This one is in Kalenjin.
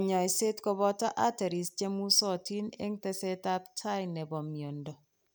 Kanyoiseet kobooto arteries chemusotin eng' teseet ab tai nebo miondo